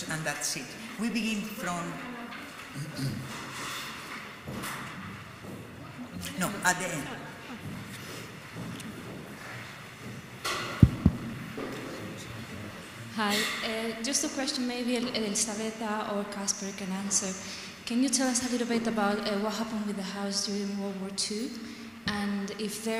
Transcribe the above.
and that's it. We begin from... no, at the end. Hi, uh, just a question maybe Elisabetta or Kasper can answer. Can you tell us a little bit about uh, what happened with the house during World War II and if